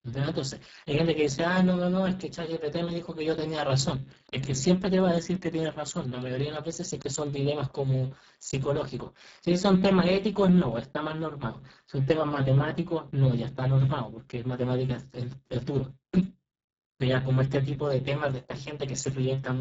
¿entiendes? Entonces, hay gente que dice, ah, no, no, no, es que ChatGPT me dijo que yo tenía razón. Es que siempre te va a decir que tienes razón, la mayoría de las veces si es que son dilemas como psicológicos. Si son temas éticos, no, está más normado. Si son temas matemáticos, no, ya está normado, porque es matemáticas es, es duro. Pero ya como este tipo de temas de esta gente que se proyecta